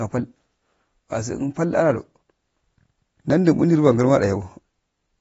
ngo pal wasunki pal do are nandu undu gupal madalie yɔ